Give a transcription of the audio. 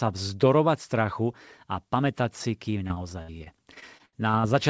sa vzdorovať strachu a pamätať si, kým naozaj je. Na začiatku